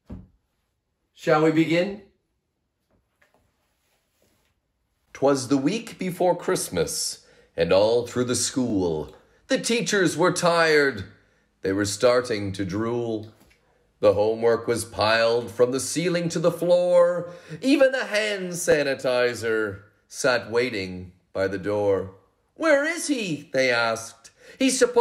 Shall we begin? Twas the week before Christmas, and all through the school, the teachers were tired. They were starting to drool. The homework was piled from the ceiling to the floor. Even the hand sanitizer sat waiting by the door. Where is he? They asked. He's